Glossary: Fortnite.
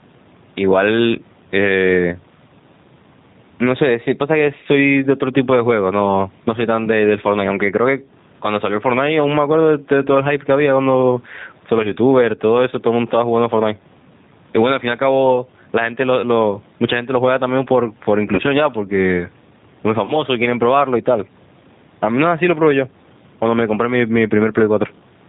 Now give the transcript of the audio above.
igual, eh, No sé, sí, pasa que soy de otro tipo de juego, no, no soy tan de, del Fortnite, aunque creo que cuando salió el Fortnite aún me acuerdo de, de todo el hype que había cuando todos los youtubers, todo eso, todo el mundo estaba jugando Fortnite. Y bueno, al fin y al cabo, la gente lo, lo, mucha gente lo juega también por, por inclusión ya, porque es muy famoso y quieren probarlo y tal. A mí no así lo probé yo, cuando me compré mi, mi primer Play cuatro